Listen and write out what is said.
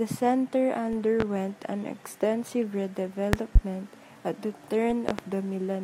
The centre underwent an extensive redevelopment at the turn of the millennium.